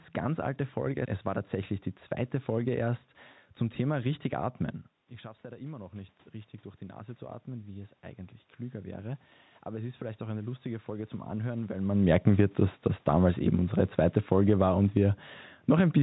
ganz alte Folge. Es war tatsächlich die zweite Folge erst zum Thema richtig atmen. Ich schaffe es leider immer noch nicht, richtig durch die Nase zu atmen, wie es eigentlich klüger wäre. Aber es ist vielleicht auch eine lustige Folge zum Anhören, weil man merken wird, dass das damals eben unsere zweite Folge war und wir noch ein